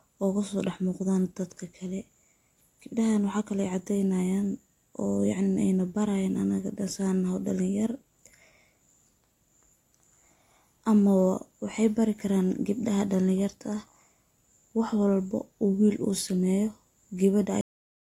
ogasodax muqdan dadka kale. Gebdahan waxay kale oy cadeyayan oo yacni nabarayin anaga dhan sa unaho dalinyar, ama wa waxay barikaran gebdaha dalinyarta ah wax walba uu wil uu sameyo gebedha